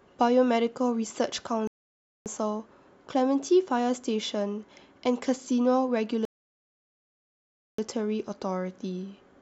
Biomedical Research Council Clementi Fire Station and Casino Regulatory Authority